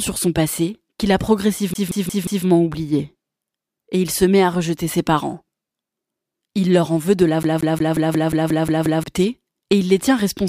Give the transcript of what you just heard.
sur son passé, qu'il a progressivement oublié. Et il se met à rejeter ses parents. Il leur en veut de l'avoir adopté, et il les tient responsables